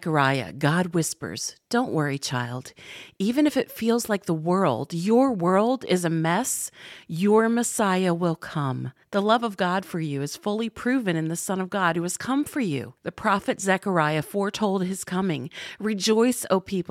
Zechariah, God whispers, Don't worry, child. Even if it feels like the world, your world is a mess, your Messiah will come. The love of God for you is fully proven in the Son of God who has come for you. The prophet Zechariah foretold his coming. Rejoice, O people